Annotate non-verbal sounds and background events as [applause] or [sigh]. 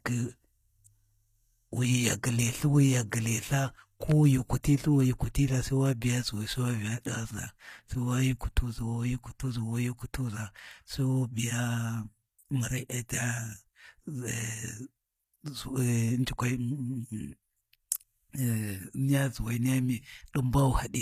fakhi wu yaghililtha, wu yagyililtha, ko wu yikutiltha wu yikutiltha sai wa biya ʒuwi wa Vya ɗi ghanʒa sai wu yukutuʒa, wu yukutuʒa, wu yikutuza, sai wu biya mura eta [hesitation] [unintelligible] niya ʒuwai niya miya ɗin ba wu haɗi